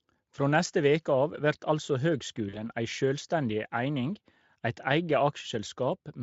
Frå neste veke av vert altså høgskulen ei sjølvstendig eining, eit eige aksjeselskap